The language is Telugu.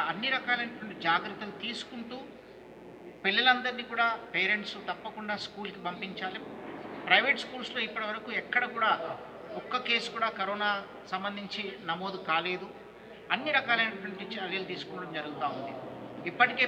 అన్ని రకాలైనటువంటి జాగ్రత్తలు తీసుకుంటూ పిల్లలందరినీ కూడా పేరెంట్స్ తప్పకుండా స్కూల్కి పంపించాలి ప్రైవేట్ స్కూల్స్లో ఇప్పటివరకు ఎక్కడ కూడా ఒక్క కేసు కూడా కరోనా సంబంధించి నమోదు కాలేదు అన్ని రకాలైనటువంటి చర్యలు తీసుకోవడం జరుగుతూ ఉంది ఇప్పటికే